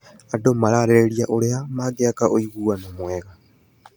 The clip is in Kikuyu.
Andũ mararĩrĩria ũrĩa mangĩaka ũiguano mwega.